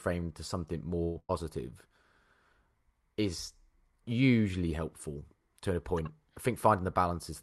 reframed to something more positive, is usually helpful to a point. I think finding the balance is